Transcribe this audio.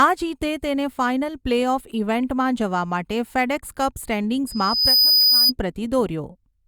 આ જીતે તેને ફાઇનલ પ્લે ઑફ ઇવેન્ટમાં જવા માટે ફેડએક્સ કપ સ્ટૅન્ડિંગ્સમાં પ્રથમ સ્થાન પ્રતિ દોર્યો.